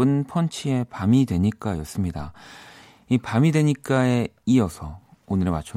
펀치의 밤이 되니까였습니다. 이 밤이 되니까에 이어서 오늘의